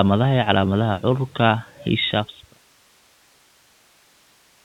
calaamadaha iyo calaamadaha cudurka Hirschsprung nooca sedexaad?